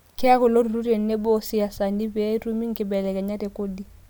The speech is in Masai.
Keeku ilo torurr teneboo o siasani pee etumi nkibelekenyat e kodi